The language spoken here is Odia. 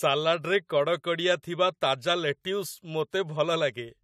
ସାଲାଡ଼ରେ କଡ଼କଡ଼ିଆ ଥିବା ତାଜା ଲେଟ୍ୟୁସ ମୋତେ ଭଲଲାଗେ।